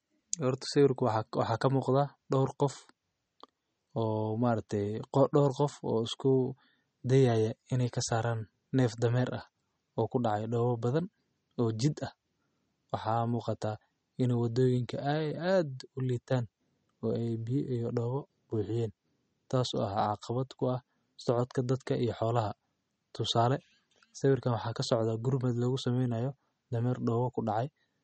Waaxa ka muuqda dhawr qof oo maarteeyo qo dhawr qof oo isku dayaya inay ka saaraan neef dhammeer ah oo ku dhacay dhowe badan oo jid ah. Waxaa muuqata in wadooyinka ay aad u laataan oo ay biyo dhawo buuxiyen. Taasi oo ah caqabad ku ah, socodka dadka iyo xoolaha. Tusaale sabirka waxaa ka socda gurmad loogu sameynayo dhammaar dhowo ku dhacay.